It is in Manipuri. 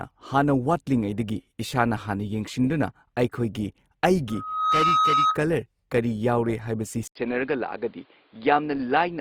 ꯍꯥꯟꯅ ꯋꯥꯠꯂꯤꯉꯩꯗꯒꯤ ꯏꯁꯥꯅ ꯍꯥꯟꯅ ꯌꯦꯡꯁꯤꯟꯗꯨꯅ ꯑꯩꯈꯣꯏꯒꯤ ꯑꯩꯒꯤ ꯀꯔꯤ ꯀꯔꯤ ꯀꯂꯔ ꯀꯔꯤ ꯌꯥꯎꯔꯦ ꯍꯥꯢꯕꯁꯤ ꯁꯦꯟꯅꯔꯒ ꯂꯥꯛꯑꯒꯗꯤ ꯌꯥꯝꯅ ꯂꯥꯏꯅ